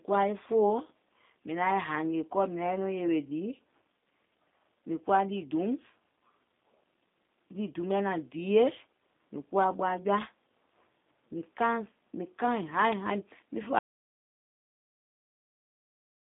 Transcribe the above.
kuwa e fòo, mìŋ nàŋ yɛi hàȧngè kɔɔ, mìŋ naŋ yɛi yèwè dìì, mìŋ kuwa ɗìduum, ɗìduum mɛ̀ naŋ diiyè, mìŋ kuwa ɓoa jɔa, mìŋ kaaìŋ haìŋ haìŋ, mìŋ fè wa